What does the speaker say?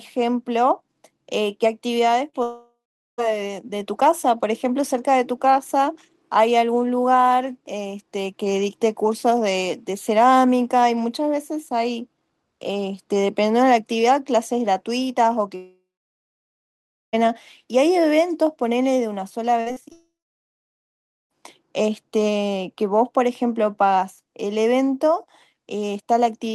ejemplo, eh, qué actividades podés de, de tu casa. Por ejemplo, cerca de tu casa hay algún lugar este, que dicte cursos de, de cerámica y muchas veces hay, este, dependiendo de la actividad, clases gratuitas o buenas. Y hay eventos, ponele de una sola vez, y este, que vos, por ejemplo, pagas el evento, eh, está la